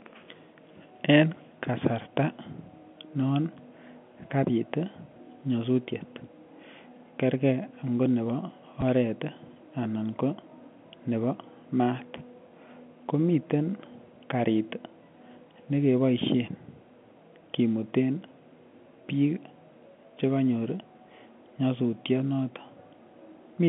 En kasarta non kabit tii nyosutyet kergee ko nebo oret anan ko nebo maat komiten karit nekiboishen kimuten bik chekinyoru nyosutyo noton.